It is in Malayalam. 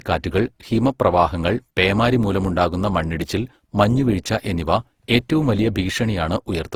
ചുഴലിക്കാറ്റുകൾ, ഹിമപ്രവാഹങ്ങൾ, പേമാരി മൂലമുണ്ടാകുന്ന മണ്ണിടിച്ചിൽ, മഞ്ഞുവീഴ്ച എന്നിവ ഏറ്റവും വലിയ ഭീഷണിയാണ് ഉയർത്തുന്നത്.